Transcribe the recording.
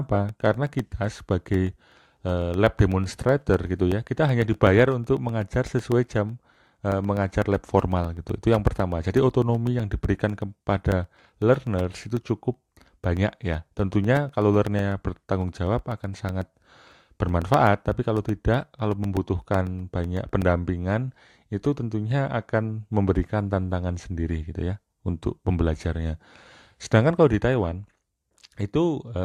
apa? Karena kita sebagai uh, lab demonstrator gitu ya, kita hanya dibayar untuk mengajar sesuai jam uh, mengajar lab formal gitu. Itu yang pertama. Jadi otonomi yang diberikan kepada learners itu cukup banyak ya. Tentunya kalau learner bertanggung jawab akan sangat bermanfaat, tapi kalau tidak, kalau membutuhkan banyak pendampingan, itu tentunya akan memberikan tantangan sendiri gitu ya untuk pembelajarnya. Sedangkan kalau di Taiwan itu e,